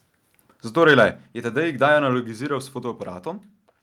Zatorej le, je Tadej kdaj analogiziral s fotoaparatom?